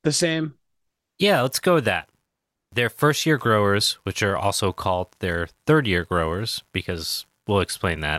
the same. Yeah, let's go with that. They're first year growers, which are also called their third year growers, because we'll explain that,